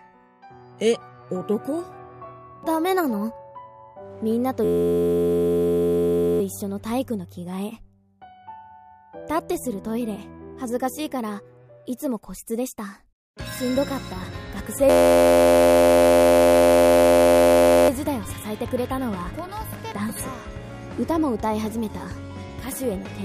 え男ダメなのみんなと一緒の体育の着替え立ってするトイレ恥ずかしいからいつも個室でしたしんどかった学生時代を支えてくれたのはダンス歌も歌い始めた歌手への転